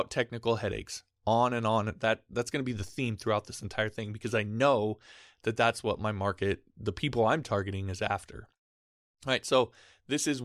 technical headaches on and on. That that's going to be the theme throughout this entire thing because I know that that's what my market, the people I'm targeting, is after. All right, so this is